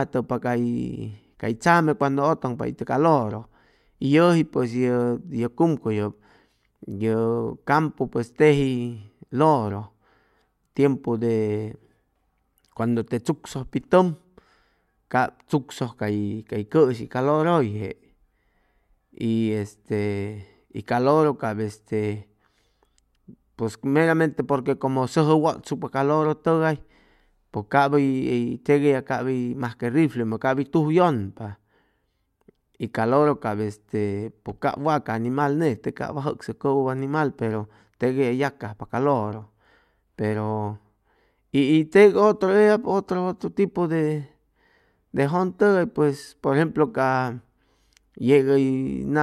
cay cay tzame cuando ʉtʉŋpa itʉ ca loro yʉji pues yʉ yʉ cumcuy yʉp yʉp campu pues teji loro tiempu de cuando te chucsʉj pi tʉm cap chucsʉj cay cay cʉshi ca loroyje y este ca loro cap este pos meramente como sʉjʉ wʉtsucpa ca loro tʉgay pʉj cap hʉy hʉy teg eya cap hʉy masque riflemʉ cap hʉy tuj yʉnpa y ca loro cap este pʉj cap waca animal nete cap wat jʉcsʉk cʉwʉp animal pero teg eya hʉy yacajpa ca loro pero y y teg otro eyab otro otro otro tipo de jʉn tʉgay pues por ejemplo ca yeg hʉy